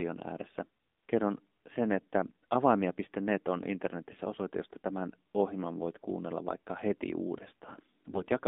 radion ääressä. Kerron sen, että avaimia.net on internetissä osoite, josta tämän ohjelman voit kuunnella vaikka heti uudestaan. Voit jakaa